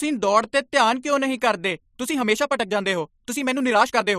ਦੌੜ 'ਤੇ ਧਿਆਨ ਕਿਉਂ ਨਹੀਂ ਕਰਦੇ? ਤੁਸੀਂ ਹਮੇਸ਼ਾ ਭਟਕ ਜਾਂਦੇ ਹੋ। ਤੁਸੀਂ ਮੈਨੂੰ ਨਿਰਾਸ਼ ਕਰਦੇ ਹੋ